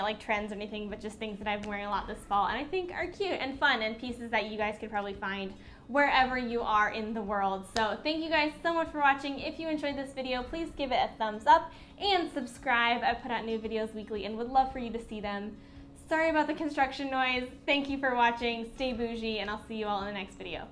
at like trends or anything, but just things that I've been wearing a lot this fall and I think are cute and fun and pieces that you guys could probably find wherever you are in the world. So thank you guys so much for watching. If you enjoyed this video, please give it a thumbs up and subscribe. I put out new videos weekly and would love for you to see them. Sorry about the construction noise. Thank you for watching. Stay bougie, and I'll see you all in the next video.